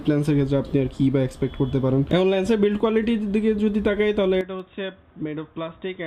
ল্যান্সের ক্ষেত্রে আপনি আর কী বা এক্সপেক্ট করতে পারেন এখন ল্যান্সের বিল্ড কোয়ালিটির দিকে যদি তাকাই তাহলে এটা হচ্ছে মেড অফ প্লাস্টিক